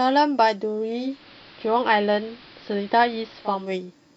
Jalan Baiduri Jurong Island Seletar East Farmway